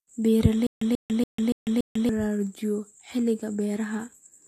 Beeralayda baraarujiyaa xilliyada beeraha.